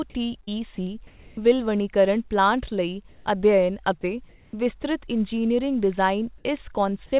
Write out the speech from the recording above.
OTEC ਵਿਲਵਣੀਕਰਣ plant ਲਈ ਅਧਿਐਨ ਅਤੇ ਵਿਸਤ੍ਰਿਤ ਇੰਜੀਨੀਅਰਿੰਗ ਡਿਜ਼ਾਈਨ ਇਸ ਕੰਸੈਪਟ